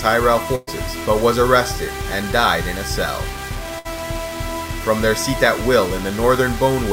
Tyrell forces, but was arrested and died in a cell. From their seat at Wyl in the northern Boneway